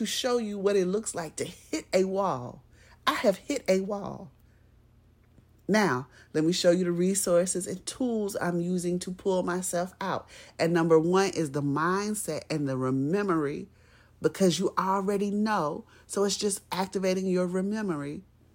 show you what it looks like to hit a wall. I have hit a wall. Now, let me show you the resources and tools I'm using to pull myself out. And number one is the mindset and the memory because you already know. So it's just activating your memory.